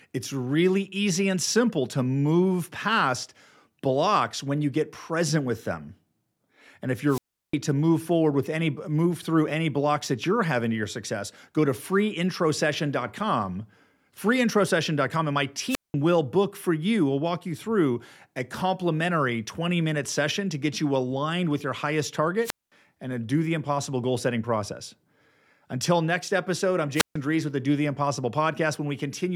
It's really easy and simple to move past blocks when you get present with them. And if you're to move forward with any move through any blocks that you're having to your success, go to freeintrosession.com freeintrosession.com and my team will book for you will walk you through a complimentary 20 minute session to get you aligned with your highest target and do the impossible goal setting process until next episode i'm jason Drees with the do the impossible podcast when we continue